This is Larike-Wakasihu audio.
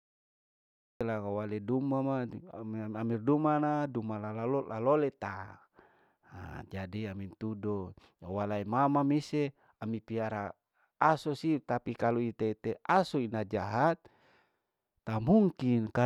laho wale duma ma amer dumana duma lalalo laloleta, haa jadi ami tudo halae mama misie ami piara asu siu tapi kalau ete asu ina jahat tamungkin